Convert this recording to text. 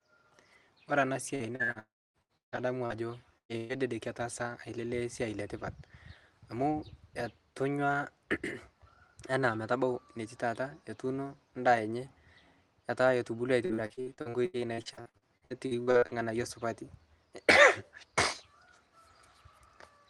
kore anaa siai naa kadamu ajo ee kedede ketaasa alee lee siai letipat amu etonyua anaa metabau netii taata etuuno ndaa enyee etaa etubulua aitibirakii tonkoitei naishia netiiwa lghanayo supatii